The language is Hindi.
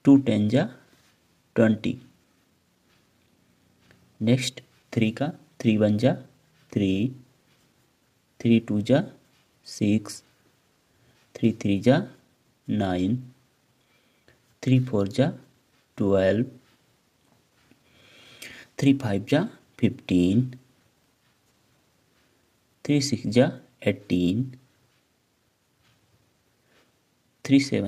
टू टेन जा ट्वेंटी नेक्स्ट थ्री का थ्री वन जा थ्री थ्री टू जा सिक्स थ्री थ्री जा नाइन थ्री फोर जा ट्वेल्व थ्री फाइव जा फिफ्टीन थ्री सिक्स जा एटीन थ्री सेवन